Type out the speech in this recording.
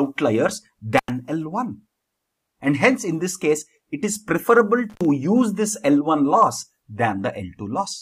outliers than L1. And hence in this case, it is preferable to use this L1 loss than the L2 loss